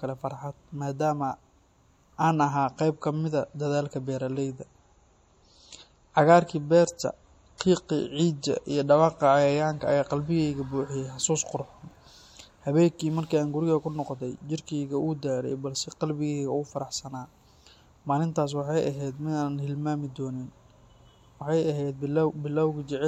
kale farxad, maadaama aan ahaa qayb ka mid ah dadaalka beeraleyda. Cagaarkii beerta, qiiqii ciidda, iyo dhawaaqa cayayaanka ayaa qalbigayga buuxiyay xasuus qurxoon. Habeenkii markii aan guriga ku noqday, jirkeyga wuu daalay balse qalbigeyga wuu faraxsanaa. Maalintaas waxay ahayd mid aanan hilmaami doonin. Waxay ahayd bilowgii